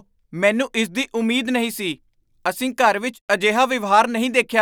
ਮੈਨੂੰ ਇਸ ਦੀ ਉਮੀਦ ਨਹੀਂ ਸੀ। ਅਸੀਂ ਘਰ ਵਿੱਚ ਅਜਿਹਾ ਵਿਵਹਾਰ ਨਹੀਂ ਦੇਖਿਆ